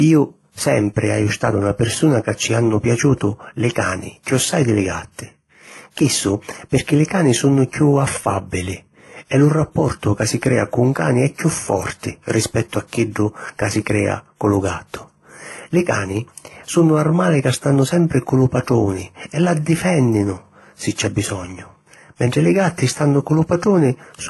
Iu sempri haju statu na pirsuna ca ci hannu piaciutu li cani chiossai di li gatti. Chissu pirchì li cani sunnu chiù affàbbili e lu rapportu ca si crea cu un cani è chiù forti rispettu a chiddu ca si crea cu lu gattu. Li cani sunnu armali ca stannu sempri cu lu patruni e l'addifènninu si c’è bisognu, mentri li gatti stannu cu lu patruni